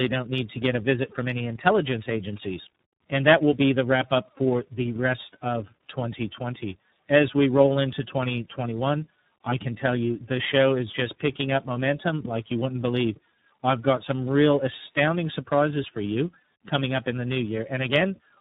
don't need to get a visit from any intelligence agencies. And that will be the wrap up for the rest of 2020. As we roll into 2021, I can tell you the show is just picking up momentum like you wouldn't believe. I've got some real astounding surprises for you coming up in the new year. And again,